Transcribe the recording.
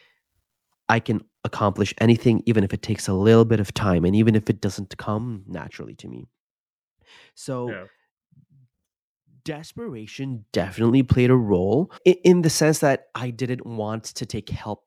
I can accomplish anything, even if it takes a little bit of time and even if it doesn't come naturally to me. So, yeah. desperation definitely played a role in the sense that I didn't want to take help.